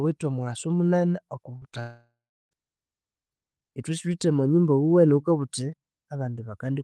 lhuwithe omuwasu munene oko buthalha Ithwesithuwithe amanyumba wuwene wukabuwa withe abandi